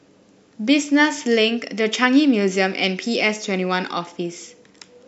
Business Link The Changi Museum and P S Twenty One Office